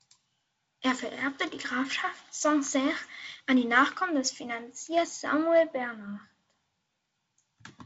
Er vererbte die Grafschaft Saint-Saire an die Nachkommen des Finanziers Samuel Bernard.